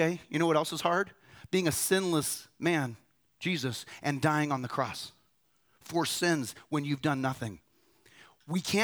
Okay, you know what else is hard? Being a sinless man, Jesus, and dying on the cross for sins when you've done nothing. We can't